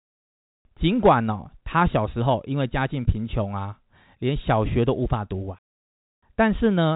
尽管呢，他小时候因为家境贫穷啊，连小学都无法读完，但是呢，